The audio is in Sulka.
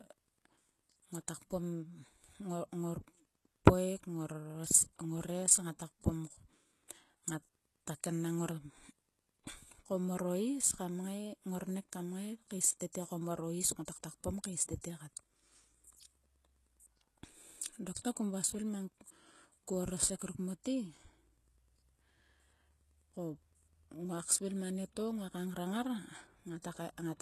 ngota kpom ngorpeik. ngores ngata kpom. Ngata kennang mor ko mor o is ngornek kam ngai kaes ko mor o is ngoto kpom kaes tete kat. Dokta kom vua svil mang ko orosek ruk mote. Ko nguak svil mang anieto nguaka ngrang ngar. Ngata